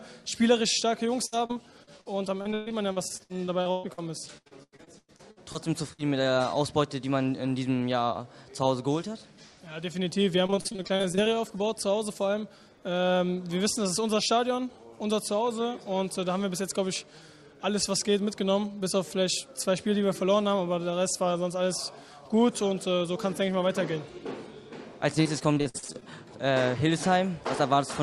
spielerisch starke Jungs haben. Und am Ende sieht man ja, was dann dabei rausgekommen ist. Trotzdem zufrieden mit der Ausbeute, die man in diesem Jahr zu Hause geholt hat? Ja, definitiv. Wir haben uns so eine kleine Serie aufgebaut, zu Hause vor allem. Ähm, wir wissen, das ist unser Stadion, unser Zuhause. Und äh, da haben wir bis jetzt, glaube ich, alles, was geht, mitgenommen. Bis auf vielleicht zwei Spiele, die wir verloren haben. Aber der Rest war sonst alles gut. Und äh, so kann es, denke ich mal, weitergehen. Als nächstes kommt jetzt äh, Hildesheim. Was erwartest du von